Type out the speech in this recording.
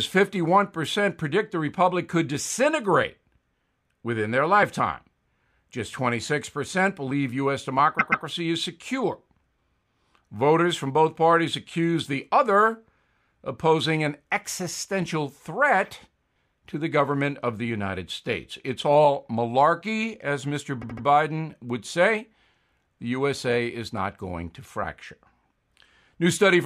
51% predict the republic could disintegrate within their lifetime. Just 26% believe U.S. democracy is secure. Voters from both parties accuse the other of posing an existential threat to the government of the United States. It's all malarkey, as Mr. Biden would say. The USA is not going to fracture. New study